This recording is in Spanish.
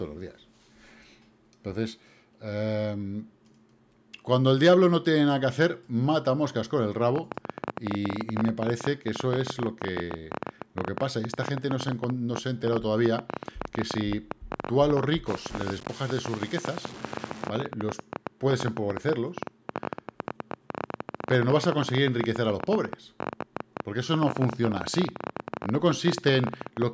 todos los días. Entonces, em, cuando el diablo no tiene nada que hacer, mata moscas con el rabo. y me parece que eso es lo que lo que pasa, y esta gente no se, no se ha enterado todavía, que si tú a los ricos les despojas de sus riquezas, ¿vale? Los puedes empobrecerlos, pero no vas a conseguir enriquecer a los pobres. Porque eso no funciona así. No consiste en lo